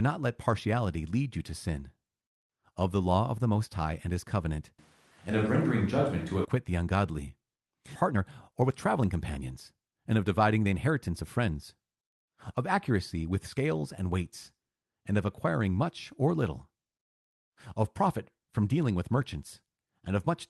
not let partiality lead you to sin. Of the law of the Most High and His covenant, and of rendering judgment to acquit the ungodly, partner or with traveling companions, and of dividing the inheritance of friends, of accuracy with scales and weights, and of acquiring much or little, of profit from dealing with merchants, and of much